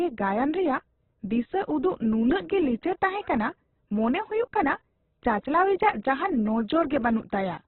ᱜᱟᱭᱟᱱ ᱨᱮᱭᱟᱜ ᱫᱤᱥᱟᱹ ᱩᱫᱩᱜ ᱱᱩᱱᱟᱹᱜ ᱜᱮ ᱞᱤᱪᱟᱹᱲ ᱛᱟᱦᱮᱸ ᱠᱟᱱᱟ ᱾ ᱢᱚᱱᱮ ᱦᱩᱭᱩᱜ ᱠᱟᱱᱟ ᱪᱟᱼᱪᱟᱞᱟᱣᱤᱡᱟᱜ ᱡᱟᱦᱟᱱ ᱱᱚᱡᱚᱨ ᱵᱟᱹᱱᱩᱜ ᱛᱟᱭᱟ ᱾